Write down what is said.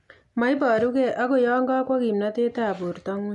Moiborukei agoi yon kokwo kimnotet ab borto ng'weny